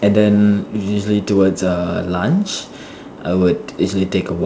and then it's usually towards err lunch I would easily take a